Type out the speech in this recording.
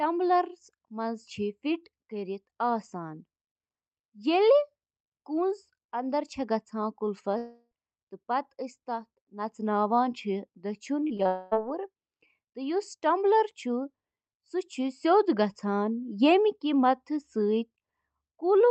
تِم کِتھ کٔنۍ چھِ اِکہٕ وٹہٕ کٲم کران تِمَن منٛز چھِ drive train, crank set, bottom bracket, brakes, wheel تہٕ ٹائر